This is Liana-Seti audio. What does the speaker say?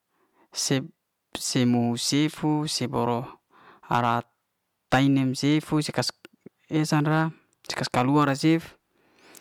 se se mo sifu se'boro ara'tainim sifu se'kas fusi'fan esa'ra se kas kaluar'ra cef